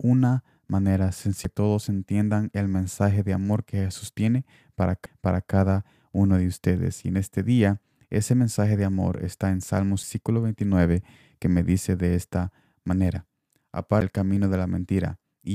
una manera sencilla que todos entiendan el mensaje de amor que Jesús tiene para cada uno de ustedes. Y en este día, ese mensaje de amor está en Salmo versículo 29, que me dice de esta manera. Aparta el camino de la mentira y